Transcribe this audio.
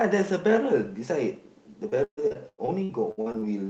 uh there's a barrel beside it the barrel only got one wheel